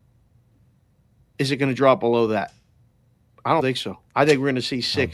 is it going to drop below that? I don't think so. I think we're going to see six